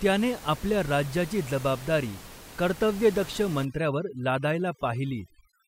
त्याने आपल्या राज्याची जबाबदारी कर्तव्यदक्ष मंत्र्यावर लादायला पाहिली,